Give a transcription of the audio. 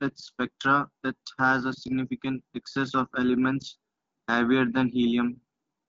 its spectra, it has a significant excess of elements heavier than helium.